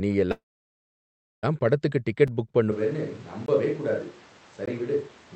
நீயெல்லாம் படத்துக்கு ticket book பண்ணுவேன்னு நம்பவே கூடாது. சரி விடு,